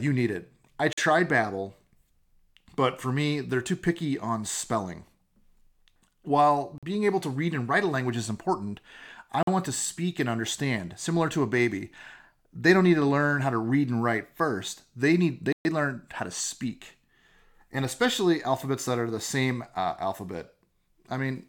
you need it. I tried Babbel, but for me, they're too picky on spelling. While being able to read and write a language is important, I want to speak and understand, similar to a baby. They don't need to learn how to read and write first. They need they learn how to speak, and especially alphabets that are the same uh, alphabet. I mean,